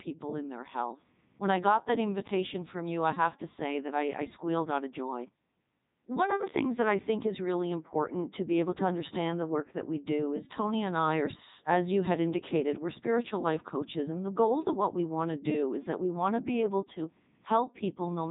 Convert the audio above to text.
people in their health. When I got that invitation from you, I have to say that I, I squealed out of joy. One of the things that I think is really important to be able to understand the work that we do is Tony and I are, as you had indicated, we're spiritual life coaches. And the goal of what we want to do is that we want to be able to help people, no